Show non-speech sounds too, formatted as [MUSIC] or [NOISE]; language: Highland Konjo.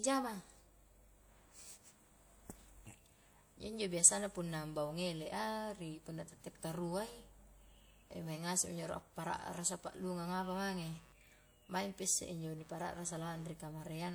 anjama, injo biasana punna ambaung ele a, ri punna tette karua i, [HESITATION] maing ngasemi injo ro a para'rasa pa'lungang apa mange, maing pi isse injo ni para'rasa lalang ri kamarayya